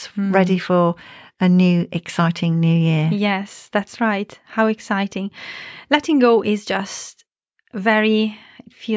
mm. ready for a new exciting new year. Yes, that's right. How exciting. Letting go is just very it